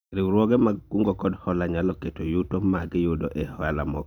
Riwruoge mag kungo kod hola nyalo keto yuto magiyudo e ohala moko